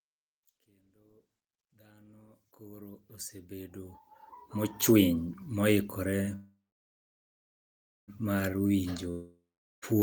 kendo dhano koro osebedo mochwiny, moikore mar winjo puonj